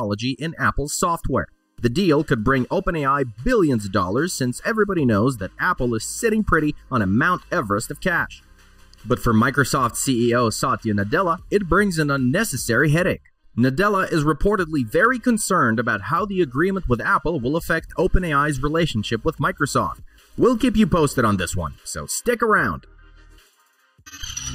in Apple's software. The deal could bring OpenAI billions of dollars since everybody knows that Apple is sitting pretty on a Mount Everest of cash. But for Microsoft CEO Satya Nadella, it brings an unnecessary headache. Nadella is reportedly very concerned about how the agreement with Apple will affect OpenAI's relationship with Microsoft. We'll keep you posted on this one, so stick around.